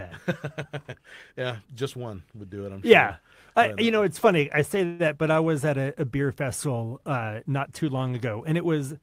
that. yeah, just one would do it. I'm sure. Yeah, I, uh, you know, it's funny I say that, but I was at a, a beer festival uh, not too long ago, and it was